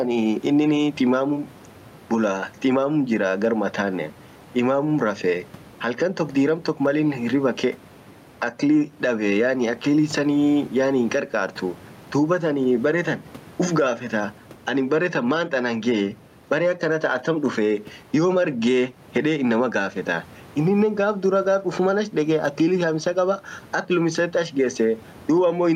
ininii timamun, bulaa timamun jiraa gar matanen timamun rafee halkan tok diram tok malin hirriba ke akli dabee yaani akli isan yaaani hinqarqartu dubatan baretan uf gafetaa anin bare tan mant anan gee bare akanatan atam dufee yom argee yede inama gafetaa inninen gaf duraa ufuaman ash deke akili tam isa kaba aklum issat ash gesse dub ammo